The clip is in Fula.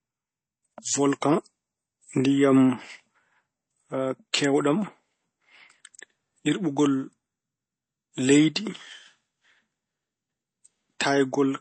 wolka, ndiyam keewɗam, yerɓugol leydi, taygol